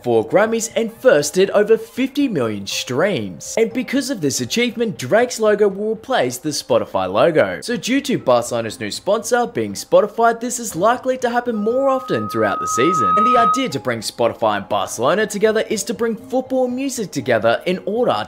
4 Grammys and first did over 50 million streams. And because of this achievement, Drake's logo will replace the Spotify logo. So due to Barcelona's new sponsor being Spotify, this is likely to happen more often throughout the season. And the idea to bring Spotify and Barcelona together is to bring football and music together in order